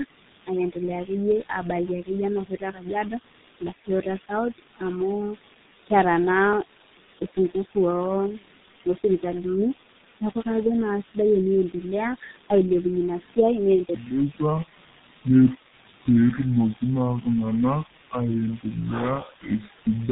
aiendelea akeyie aabaiki akeyie ena shoto e Kajiado South amu naa, kiata naa upungufu oo sipitalini, neeku kajo naa sidai eneendelea ailepunye ina siai ne endeleza petumoki naa iltung'anak aiendelea esidai